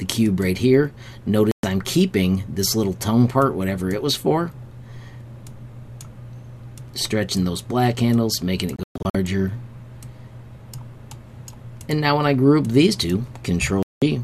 the cube right here. Notice I'm keeping this little tongue part, whatever it was for. Stretching those black handles, making it go larger. And now when I group these two, Control G,